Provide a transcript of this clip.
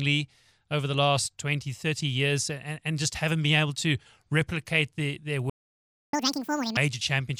over the last 20, 30 years and, and just haven't been able to replicate the, their world ranking form or their major championship